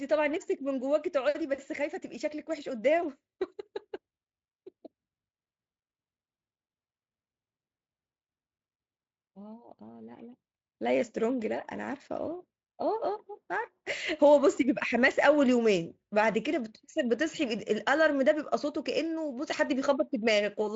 طبعا نفسك من جواكي تقعدي بس خايفة تبقي شكلك وحش قدام اه اه لا لا لا يا سترونج لا انا عارفه اه اه اه آه، عارفة. هو بصي بيبقى حماس اول يومين بعد كده بتصحي بتصحي بإيد- الالارم ده بيبقى صوته كانه بصي حد بيخبط في دماغك والله